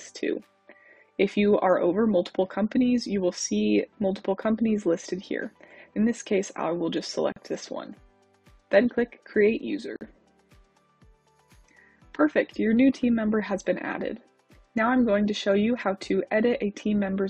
to. If you are over multiple companies, you will see multiple companies listed here. In this case, I will just select this one. Then click Create User. Perfect, your new team member has been added. Now I'm going to show you how to edit a team member's